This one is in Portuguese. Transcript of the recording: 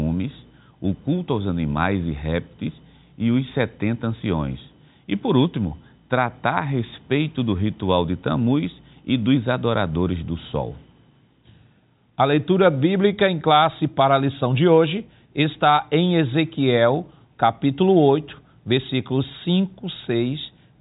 ciúmes, o culto aos animais e répteis e os 70 anciões. E por último, tratar a respeito do ritual de Tamuz e dos adoradores do sol. A leitura bíblica em classe para a lição de hoje está em Ezequiel, capítulo 8 versículos 5, 6,